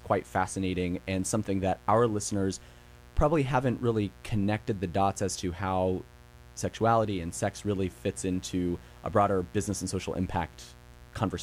quite fascinating and something that our listeners probably haven't really connected the dots as to how sexuality and sex really fits into a broader business and social impact conversation,